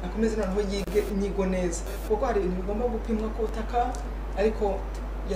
akomeze noneho yige inyigo neza kuko hari ibintu bigomba gupimwa ku butaka ariko